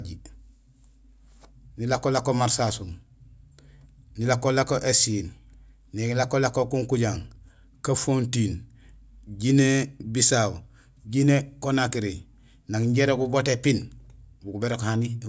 nilako lako Marsasoum, nilako lako Essyl, nialako lako Kunkudiang, Kafountine, Guinée Bissau, Guinée Conakry; nang injé irogul boot épiin bugul bérok hani